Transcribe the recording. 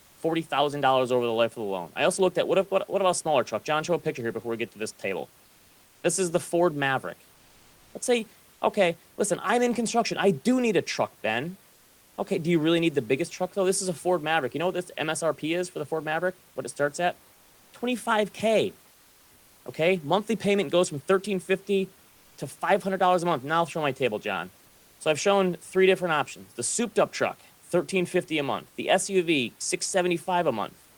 $40,000 over the life of the loan. I also looked at what, if, what, what about a smaller truck? John, show a picture here before we get to this table. This is the Ford Maverick. Let's say, okay, listen, I'm in construction. I do need a truck, Ben. Okay, do you really need the biggest truck though? This is a Ford Maverick. You know what this MSRP is for the Ford Maverick? What it starts at? 25K. Okay. Monthly payment goes from 1350 to $500 a month. Now I'll show my table, John. So I've shown three different options. The souped up truck, 1350 a month. The SUV, 675 a month.